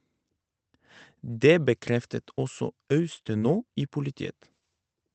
Dét bekreftet også Austenaa i politiet.